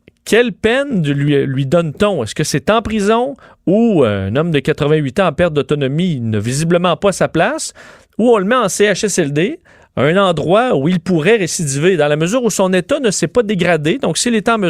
quelle peine lui, lui donne-t-on? Est-ce que c'est en prison ou euh, un homme de 88 ans en perte d'autonomie n'a visiblement pas sa place? Ou on le met en CHSLD? un endroit où il pourrait récidiver, dans la mesure où son état ne s'est pas dégradé. Donc, s'il est en